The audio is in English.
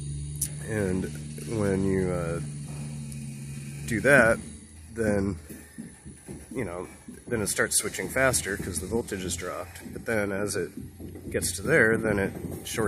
and when you uh, do that then you know then it starts switching faster because the voltage is dropped but then as it gets to there then it shorts